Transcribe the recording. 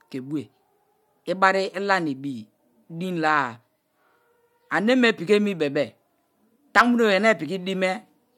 dokiboe ibari ilani ibi din la-a. Ane̱me̱ piki emi be̱be̱-e̱ tamunobe ane̱ pikidin me̱